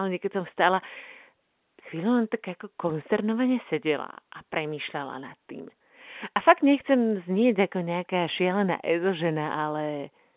keď som stála, chvíľu len tak ako konsternovane sedela a premýšľala nad tým a fakt nechcem znieť ako nejaká šialená ezožena, ale